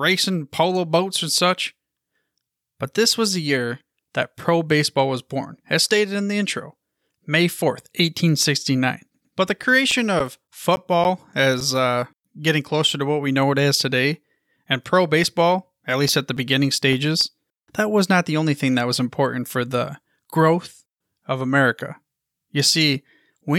racing, polo boats, and such. But this was the year that pro baseball was born, as stated in the intro, May 4th, 1869. But the creation of football as uh, getting closer to what we know it as today, and pro baseball, at least at the beginning stages, that was not the only thing that was important for the growth of America. You see,